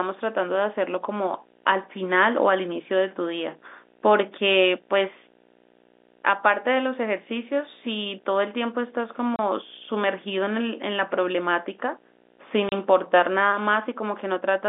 tratando de hacerlo como al final o al inicio de tu día, porque pues aparte de los ejercicios, si todo el tiempo estás como sumergido en el- en la problemática, sin importar nada más y como que no tratas